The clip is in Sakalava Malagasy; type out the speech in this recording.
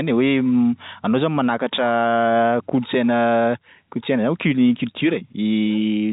e hoe anao zany manakatra kolontsaina kolontsaina zany cul- culture e